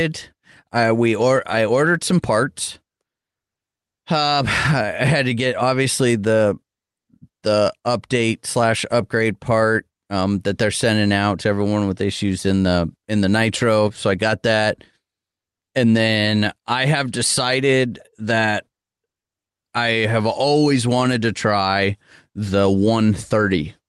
Uh, we or I ordered some parts. Uh, I had to get obviously the the update slash upgrade part um, that they're sending out to everyone with issues in the in the nitro. So I got that, and then I have decided that I have always wanted to try the 130